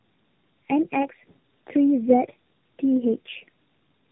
N X three Z T H